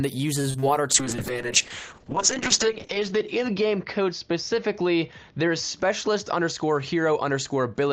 that uses water to his advantage. What's interesting is that in the game code specifically, there is specialist underscore hero underscore ability